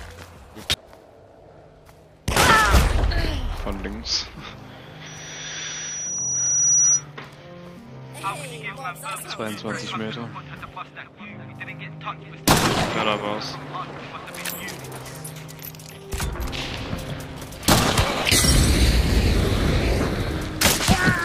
22 Meter. Ja, da war's.